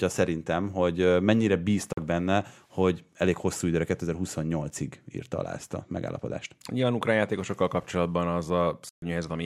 szerintem, hogy mennyire bíztak benne, hogy elég hosszú időre, 2028-ig írta alá ezt a megállapodást. Nyilván ukrán játékosokkal kapcsolatban az a szörnyű helyzet, ami